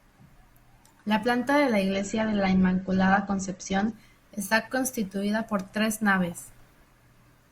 La planta de la iglesia de la Inmaculada Concepción está constituida por tres naves.